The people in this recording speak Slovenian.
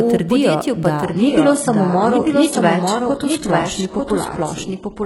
V podjetju pa trdijo, da ni bilo samomorov nič več kot v splošni populaciji.